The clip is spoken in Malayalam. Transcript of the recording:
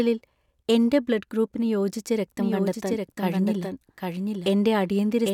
എന്‍റെ ബ്ലഡ്‌ ഗ്രൂപ്പിന് യോജിച്ച രക്തം കണ്ടെത്താന്‍ കഴിഞ്ഞില്ല. എന്‍റെ അടിയന്തിര